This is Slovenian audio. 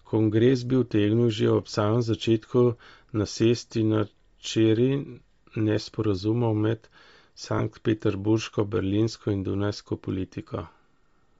Kongres bi utegnil že ob samem začetku nasesti na čeri nesporazumov med sanktpeterburško, berlinsko in dunajsko politiko ...